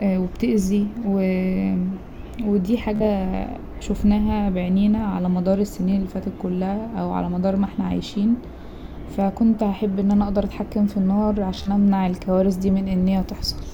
وبتأذي ودي حاجة شوفناها بعنينا على مدار السنين اللي فاتت كلها أو على مدار ما احنا عايشين فى كنت هحب ان انا اقدر اتحكم في النار عشان امنع الكوارث دي من ان هي تحصل.